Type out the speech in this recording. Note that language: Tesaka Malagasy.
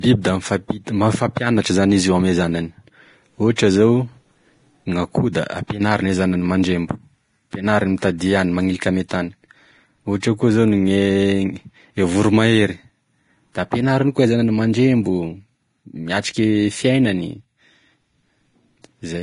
biby da mifampit- ma- mifampianatry zany izy io ame zanany, ohatra zao gn'akoho da hampenariny e zanany mandrembo, ampianariky mitadia hagniny, magniliky ame tany, ohatra koa zao gne voromahery da hampenariny koa e zanany mandrembo, miatriky e fiainany, zay.